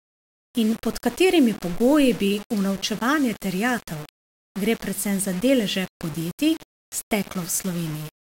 In pod katerimi pogoji bi unovčevanje terjatev, gre predvsem za deleže podjetij, steklo v Sloveniji?